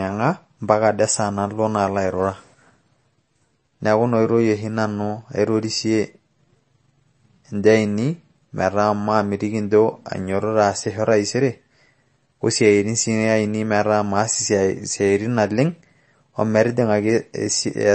ayeng'iyeng'a mpaka ade esaa nalo naa airura neeku ina oitoi oshi nanu aitorisie injo ainei metaa maamitiki injo ainyiototo aasisho taisere osiaitin sii ainei metaa maas isiatin naleng o metijing'aki